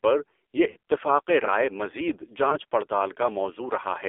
پر، یہ اتفاق رائے مزید جانچ پڑتال کا موضوع رہا